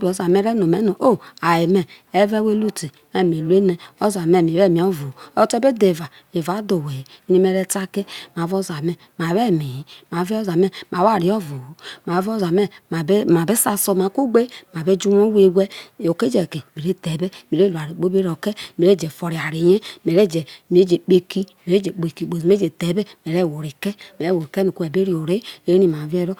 oza me re no ome no o aye me eve wo lu te? Me me na oza me me wo eme ovoho ote dhera era odho owhe heere me re ta kie maro oza me ma wo eme he, ma vo oza me ma wo oware ovo ho mavo oza me ma be sasa oma kugbe ma be jo uwo gwe ewe oke je ke mere the ebe, mere iueware kpobi ero ke je fo ro eware ye, me re je kpo eki, me je kpe eki kpo zi no me the ebe mere je wo ore ke me re wo ore ke me re wo ore ke ino ko we be re ore? Tre marie oro